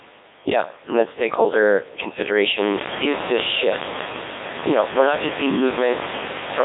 Yeah, and that stakeholder consideration is this shift. You know, we're not just seeing movement